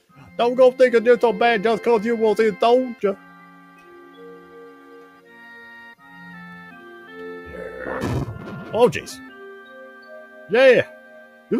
Don't go thinking you're so bad just cause you was in Soldier. Oh, jeez. Yeah, you're